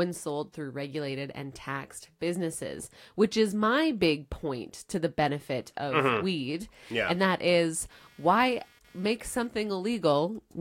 when sold through regulated and taxed taxed businesses, which is my big point to the benefit of mm-hmm. weed. Yeah. And that is why make something illegal